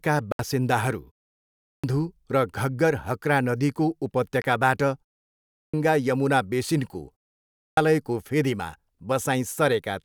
बासिन्दाहरू सिन्धु र घग्गर हक्रा नदीको उपत्यकाबाट गङ्गा यमुना बेसिनको हिमालयको फेदीमा बसाइँ सरेका